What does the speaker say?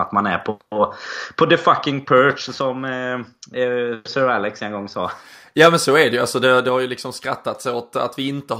att man är på, på, på the fucking perch som eh, eh, Sir Alex en gång sa. Ja men så är det ju, alltså det, det har ju liksom skrattats åt att vi inte